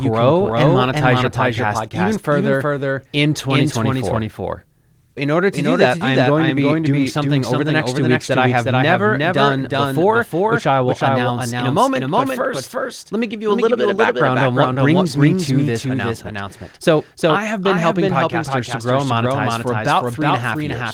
can grow and monetize your podcast even further in 2024 in order to do that, I am going to be doing something over the next two weeks that I have never done before, which I will announce in a moment. But first, let me give you a little bit of background on what brings me to this announcement. So, I have been helping podcasters to grow and monetize for about three and a half